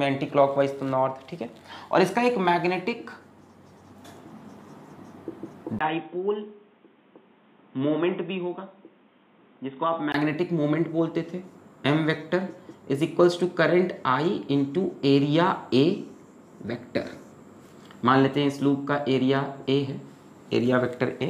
में anti clockwise तो north ठीक है और इसका एक मैग्नेटिक डाइपोल मोमेंट भी होगा जिसको आप मैग्नेटिक मोमेंट बोलते थे M vector is equals to current I into area A vector मान लेते हैं इस लूप का एरिया ए है एरिया वेक्टर ए